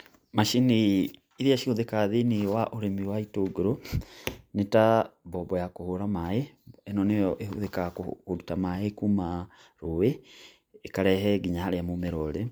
Macini irĩa cihuthikaga thĩinĩ wa ũrĩmi wa itũngũrũ, nĩ ta mbombo ya kũhura maĩ, ĩno nĩyo ĩhuthĩkaga kũruta maĩ kuma rũĩ ĩkarehe nginya haria mũmera ũrĩ,